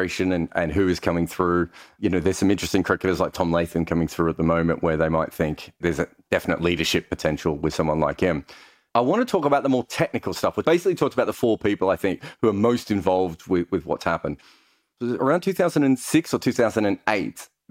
generation and, and who is coming through. You know, there's some interesting cricketers like Tom Latham coming through at the moment where they might think there's a definite leadership potential with someone like him. I want to talk about the more technical stuff. We basically talked about the four people I think who are most involved with, with what's happened. So around 2006 or 2008,